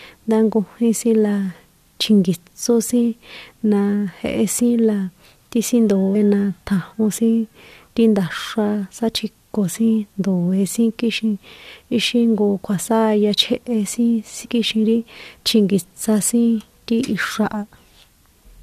ndá nkojín sin laaa, tjinki̱tsó sin naaa, jehe sin la, ti sin ndo̱e na ṭjanjon sin nda̱xra sátjiko sin ndo̱e sin kixin, íxi jnko kjuasáya chjéhe sin kixin ri tjinki̱tsa sin ti ixra̱ a.